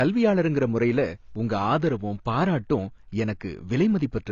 கல்வியாளருங்க முறையில உங்க ஆதரவும் பாராட்டும் எனக்கு விலைமதிப்பற்றது.